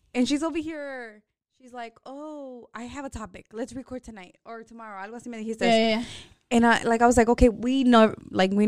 and she's over here. She's like, oh, I have a topic. Let's record tonight or tomorrow. Algo así me dijiste. yeah, yeah. And I like I was like, okay, we know, like we